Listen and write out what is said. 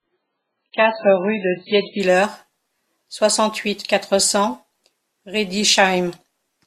quatre rue de Dietwiller, soixante-huit, quatre cents, Riedisheim